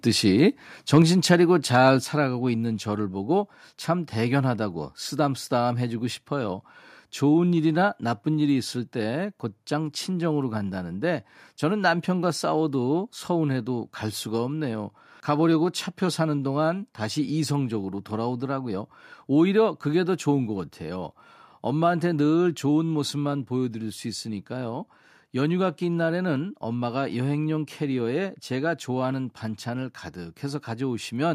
있듯이 정신 차리고 잘 살아가고 있는 저를 보고 참 대견하다고 쓰담쓰담 해주고 싶어요. 좋은 일이나 나쁜 일이 있을 때 곧장 친정으로 간다는데 저는 남편과 싸워도 서운해도 갈 수가 없네요. 가보려고 차표 사는 동안 다시 이성적으로 돌아오더라고요. 오히려 그게 더 좋은 것 같아요. 엄마한테 늘 좋은 모습만 보여드릴 수 있으니까요. 연휴가 낀 날에는 엄마가 여행용 캐리어에 제가 좋아하는 반찬을 가득해서 가져오시면